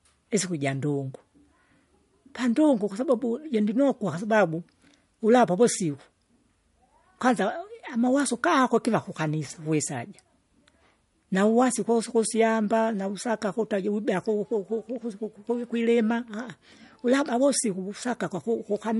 isiku jandungu, pandungu kwasababu jindinokwa kwasababu ulapa uvusiku, kwanza amawaso gako giva kukanisa wisaja. nauwasi gosi kusyamba, navusaka kuta juwibea ku- ku- ku- kusi- ku- ku- kukwilima ulaba vosiku vusaka kwaku kukanisa